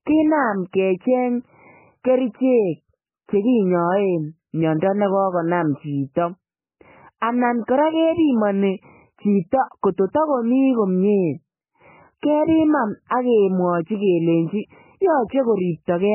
kinam kecheng kerichek che kinyoen miondo nekokonam chito, anan koraa kebimoni chito kototokomi komie kebiman ak kemwochi kelenchin yoche koriopto gee